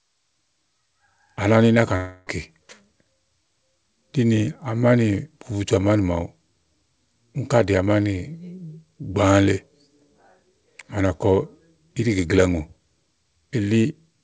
à nàáa ni éyi náka kè, kínì amáni bubutu àmánì màawu, úni ká ɖìi amánì gbàale, màa na kɔ íɖìgeglea ùŋò. èli